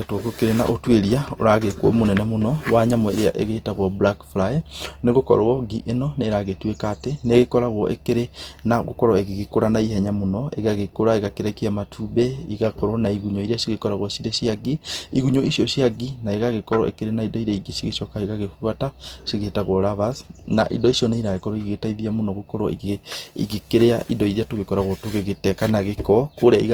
kũrĩ na ũtuĩria ũragĩkwo mũnene mũno wa nyamũ ĩrĩa ĩgĩtgwo black fly. Nĩ gũkorwo ngi ĩno, nĩ ĩragĩtuĩka atĩ nĩ ĩkoragwo ĩkĩrĩ na gũgĩkorwo ĩgĩkũra na ihenya mũno. ĩgagĩkũra, ĩgakĩrekia matumbĩ, igagĩkorwo na igunyũ iria cigĩkoragwo cirĩ cia ngi. Igunyũ icio cia ngi, na igagĩkorwo irĩ na indo ingĩ iria cigĩcokaga cigagĩbuata, cigĩtagwo larvas. Na indo icio nĩ iragĩkorwo igĩteithia mũno gũkorwo igĩkĩrĩa indo iria tũgĩkoragwo tũgĩgĩte kana gĩko kũrĩa